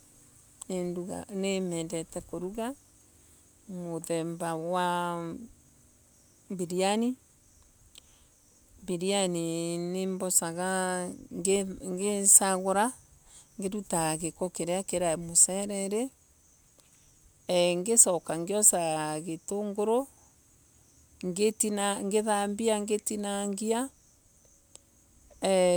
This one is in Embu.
muthemba wa biriani. biriani nimbosaga ngisagura. ngivuta giko kiria kirai musererei ngisoko ngiosa gitunguru ngithambia. ngitinangia.